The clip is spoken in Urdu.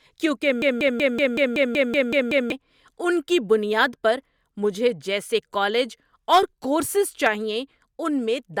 کیونکہ ان کی بنیاد پر مجھے جیسے کالج اور کورسز چاہئیں ان میں